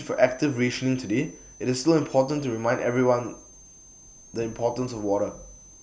for active rationing today IT is still important to remind everyone the importance of water